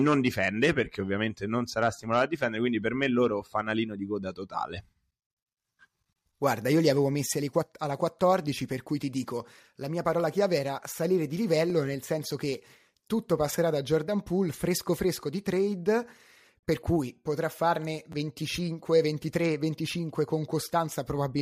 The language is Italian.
non difende perché ovviamente non sarà stimolato a difendere, quindi per me loro fanalino di coda totale. Guarda, io li avevo messi alla 14, per cui ti dico, la mia parola chiave era salire di livello, nel senso che tutto passerà da Jordan Poole, fresco fresco di trade, per cui potrà farne 25, 23, 25 con costanza? Probabilmente